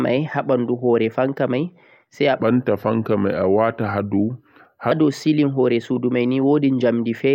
maga ha hoore maga ha leddi sai kaɓɓa nga ha dou